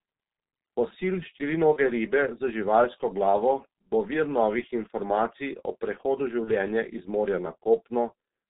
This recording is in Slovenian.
Fosil štirinoge ribe z živalsko glavo bo vir novih informacij o prehodu življenja iz morja na kopno,